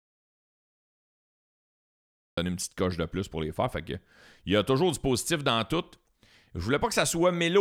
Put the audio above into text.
donner une petite coche de plus pour les faire. Fait que, il y a toujours du positif dans tout. Je voulais pas que ça soit